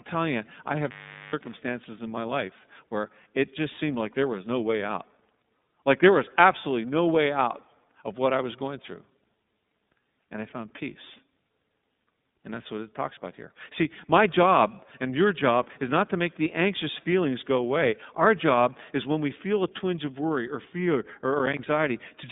telling you, circumstances in my life where it just seemed like there was no way out. Like there was absolutely no way out of what I was going through. And I found peace. And that's what it talks about here. See, my job and your job is not to make the anxious feelings go away. Our job is when we feel a twinge of worry or fear or, or anxiety to